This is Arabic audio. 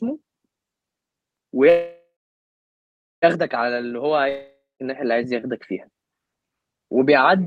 وياخدك على اللي هو عايز الناحية اللي عايز ياخدك فيها وبيعدي